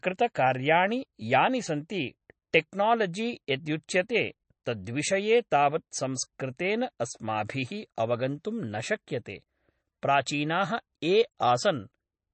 प्रकृतकार्याणि यानि सन्ति टेक्नोलजि यदुच्यते तद्विषये तावत् संस्कृतेन अस्माभिः अवगन्तुं न शक्यते प्राचीनाः ये आसन्